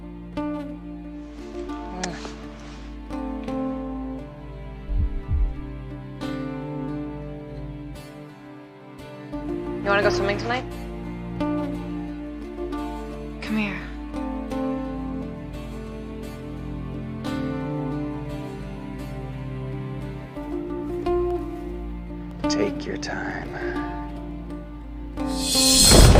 You want to go swimming tonight? Come here. Take your time.